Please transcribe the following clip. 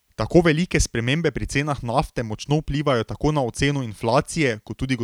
Tako velike spremembe pri cenah nafte močno vplivajo tako na oceno inflacije kot tudi